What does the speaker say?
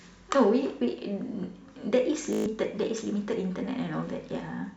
no we we there is limited there is limited Internet and all that ya